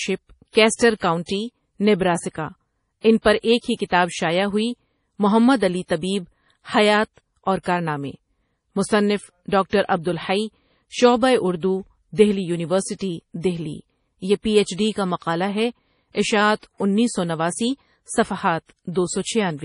شپ، Custer county, Nebraska ان پر ایک ہی کتاب شاٸع ہوٸی محمد علی طبیب حیات اور کارنامے مصنف ڈاکٹر عبدالحی شعبہ اردو دہلی یونیورسٹی دہلی یہ پی ایچ ڈی کا مقالہ ہے اشاعت انیس سو نواسی صفحات دو سو چھیانوے۔